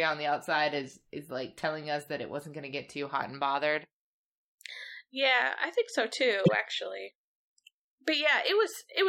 on the outside is is like telling us that it wasn't going to get too hot and bothered. Yeah, I think so too, actually. But yeah, it was it